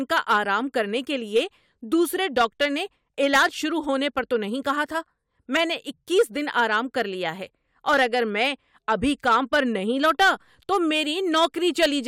کا آرام کرنے کے لیے دوسرے ڈاکٹر نے علاج شروع ہونے پر تو نہیں کہا تھا۔ میں نے اکیس دن آرام کر لیا ہے اور اگر میں ابھی کام پر نہیں لوٹا تو میری نوکری چلی